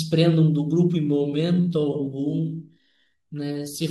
desprendam do grupo em momento algum, né? Se